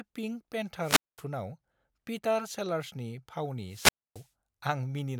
pink panther सावथुनाव पिटार सेलार्सनि फावनि आं